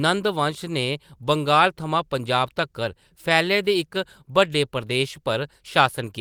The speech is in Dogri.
नंद वंश ने बंगाल थमां पंजाब तक्कर फैले दे इक बड्डे प्रदेश पर शासन